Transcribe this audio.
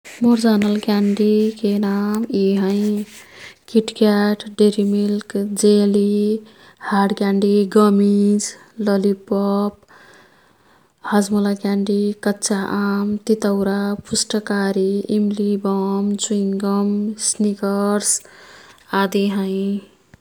मोर् जानल क्यान्डीके नाम यी हैं। KitKat, Dairy Milk, jelly, hard candy, gummies, lollipop, Hajmola candy, कच्चाआम, तितौरा, पुस्टकारी, इमलीबम, चुँईङगम, स्निकर्स, आदि हैं।